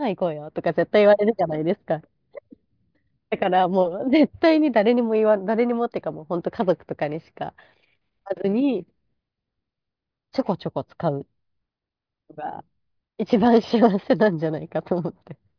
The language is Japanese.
飯行こうよとか絶対言われるじゃないですか。だからもう 絶対に誰にも言わ、誰にもっていうかもう本当家族とかにしか言わずに、ちょこちょこ使うのが一番幸せなんじゃないかと思って。